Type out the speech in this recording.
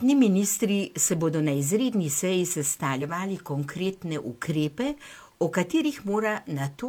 ministri se bodo na izredni seji sestali potrjevali konkretne ukrepe, o katerih mora nato